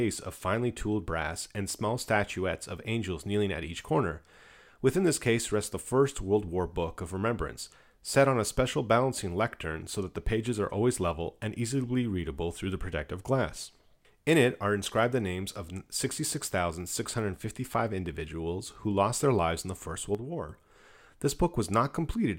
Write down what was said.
case of finely tooled brass and small statuettes of angels kneeling at each corner. Within this case rests the first World War Book of Remembrance, set on a special balancing lectern so that the pages are always level and easily readable through the protective glass. In it are inscribed the names of 66,655 individuals who lost their lives in the First World War. This book was not completed